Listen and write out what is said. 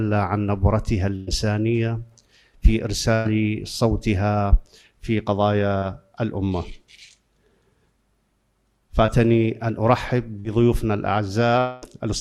عن نبرتها الإنسانية في إرسال صوتها في قضايا الأمة فاتني أن أرحب بضيوفنا الأعزاء